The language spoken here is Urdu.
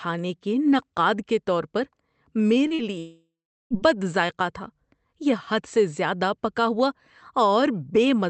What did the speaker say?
کھانے کے نقاد کے طور پر، میرے لیے بد ذائقہ تھا۔ یہ حد سے زیادہ پکا ہوا اور بے